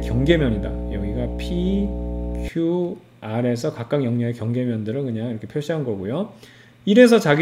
경계면이다. 여기가 PQR에서 각각 영역의 경계면들을 그냥 이렇게 표시한 거고요. 이래서 자기장의